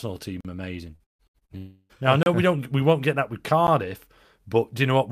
team amazing?" You Now I know we don't, we won't get that with Cardiff, but do you know what?